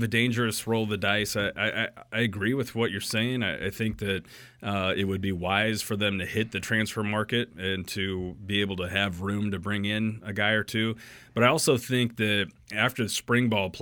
a dangerous roll of the dice. I I, I agree with what you're saying. I, I think that uh, it would be wise for them to hit the transfer market and to be able to have room to bring in a guy or two. But I also think that after the spring ball